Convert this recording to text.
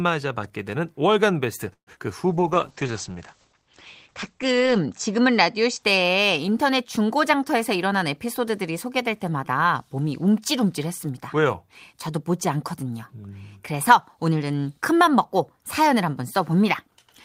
안마자 받게 되는 월간 베스트 그 후보가 되셨습니다. 가끔 지금은 라디오 시대에 인터넷 중고장터에서 일어난 에피소드들이 소개될 때마다 몸이 움찔움찔했습니다. 왜요? 저도 보지 않거든요. 음. 그래서 오늘은 큰 맘 먹고 사연을 한번 써봅니다.